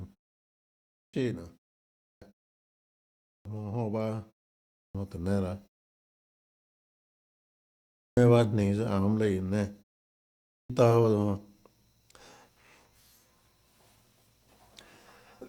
chíhà nionê jmonå jonã bahâ jonã tùhå nénâ laã nenã bahâ jninås tsøã aunå mønâ lùã guióå nénâ taâ bahâ tsøã